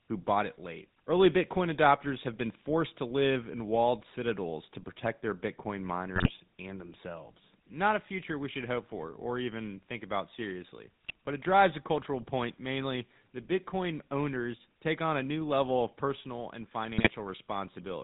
who bought it late. Early Bitcoin adopters have been forced to live in walled citadels to protect their Bitcoin miners and themselves. Not a future we should hope for or even think about seriously. But it drives a cultural point mainly that Bitcoin owners take on a new level of personal and financial responsibility.